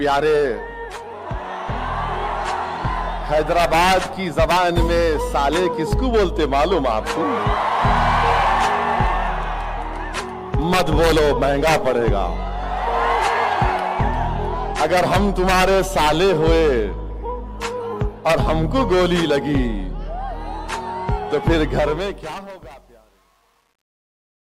प्यारे हैदराबाद की जबान में साले किसको बोलते मालूम आपको मत बोलो महंगा पड़ेगा अगर हम तुम्हारे साले हुए और हमको गोली लगी तो फिर घर में क्या होगा प्यारे